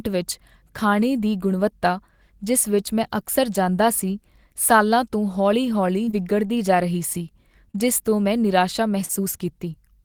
ਵਿਚ ਖਾਣੇ ਦੀ ਗੁਣਵੱਤਾ, ਜਿਸ ਵਿਚ ਮੈਂ ਅਕਸਰ ਜਾਂਦਾ ਸੀ, ਸਾਲਾਂ ਤੋਂ ਹੌਲੀ ਹੌਲੀ ਵਿਗੜਦੀ ਜਾ ਰਹੀ ਸੀ, ਜਿਸ ਤੋਂ ਮੈਂ ਨਿਰਾਸ਼ਾ ਮਹਿਸੂਸ ਕੀਤੀ